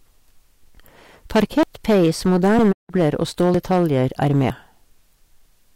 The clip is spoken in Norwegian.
Parkett, peis, moderne møbler og ståldetaljer er med.